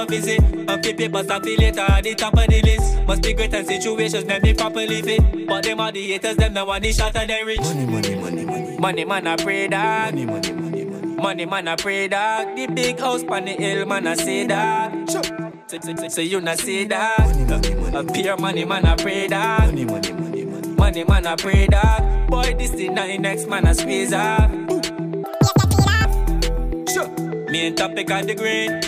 a visit Up the papers I feel later at the top of the list Must be great and situations make me properly fit But them are the haters them the one the shot and they rich Money money money money Money man I pray dog Money money money Money man I pray dog The big house pan the hill man I see dog So you not see dog A pure money man I pray dog Money man I pray dog Boy this the 9x man I squeeze off PS get feel off me in topic of the green.